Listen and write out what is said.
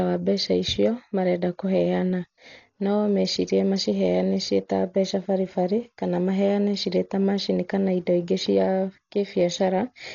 wa mbeca icio marenda kũheana no mecirie maciheane ciĩ ta mbeca baribari kana maheane cirĩ ta macini kana indo ingĩ cia kĩbiacara